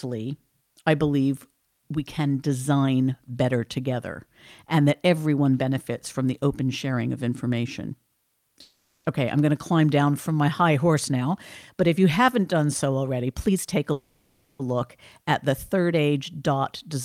I believe we can design better together and that everyone benefits from the open sharing of information. Okay, I'm going to climb down from my high horse now. But if you haven't done so already, please take a look at the thirdage.design